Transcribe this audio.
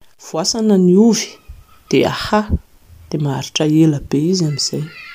Voasana ny ovy dia hahaha dia maharitra ela be izy amin'izay